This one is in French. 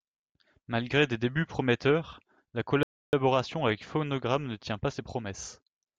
Malgré des débuts prometteurs, la collaboration avec Phonogram ne tient pas ses promesses.